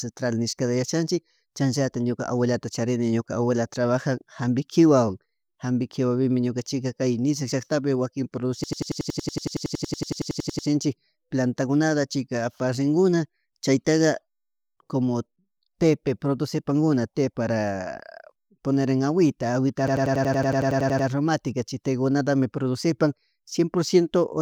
ancestral nishkata yachanchik chashnallatak ñuka abuelata chariny ñuka abuela trabajan jampi kiwa jampikiwapi ñukanchika kay Nizag llaktapi wakin producinchik plantakunata chayka aparrinkuna chayataka como té producipankuna té para para poner en agutita aguita aromatica chaytakunatami producipan cien por ciento